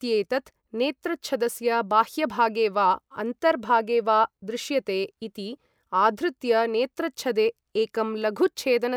इत्येतत् नेत्रच्छदस्य बाह्यभागे वा अन्तर्भागे वा दृश्यते इति आधृत्य, नेत्रच्छदे एकं लघुच्छेदनस्य